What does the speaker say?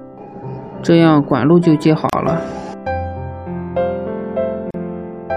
这样管路就接好了。